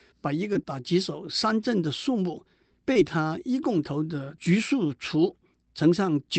把一个打击手三振的数目被他一共投的局数除。乘上